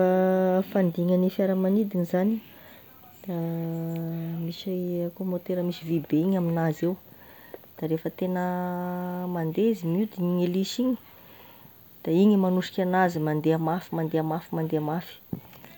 fagnidignan'ny fiara magnidigna zagny, da misy akoa môtera misy vy be igny aminazy io, de rehefa tegna mandeha izy miodigny gn'elisy igny, de igny manosika anazy mandeha, mafy mandeha mafy mandeha mafy.